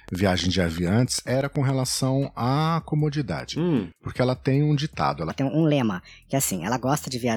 viagem de avião antes era com relação à comodidade. Hum. Porque ela tem um ditado, ela tem um, um lema, que é assim, ela gosta de viajar,